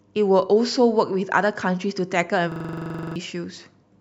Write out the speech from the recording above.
it will also work with other country to tackle issues